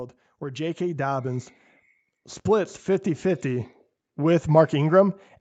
where J.K. Dobbins splits 50 50 with Mark Ingram,